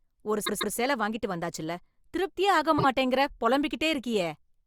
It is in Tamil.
ஒரு சேல வாங்கிட்டு வந்தாச்சுல, திருப்தியே ஆக மாட்டேங்கிற, புலம்பிகிட்டே இருக்கியே.